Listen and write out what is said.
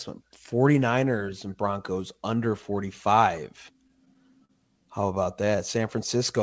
one. 49ers and Broncos under 45. How about that? San Francisco